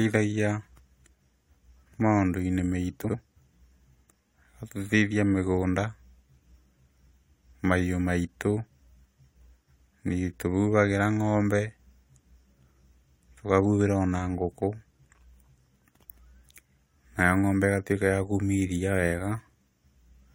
ĩtũteithagia maũndũ-inĩ meitũ, ĩgatũteithia mĩgũnda, mahiũ maitũ, nĩtũbubagĩra ng’ombe, tũkabubĩra ona ngũkũ, nayo ng’ombe igatuĩka ya kumia iria wega,